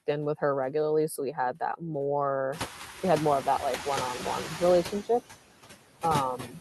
in with her regularly, so we had that more we had more of that like one-on-one relationship. Um,